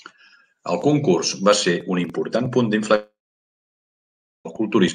El concurs va ser un important punt d'inflexió del culturisme